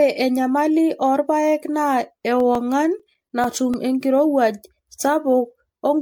enyamali oo irpaek naa ewongan natum enkirowuaj sapuk